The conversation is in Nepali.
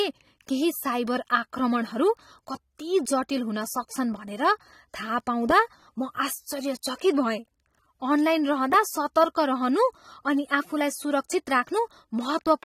केही साइबर आक्रमणहरू कति जटिल हुन सक्छन् भनेर थाहा पाउँदा म आश्चर्यचकित भएँ। अनलाइन रहँदा सतर्क रहनु अनि आफूलाई सुरक्षित राख्नु महत्त्वपूर्ण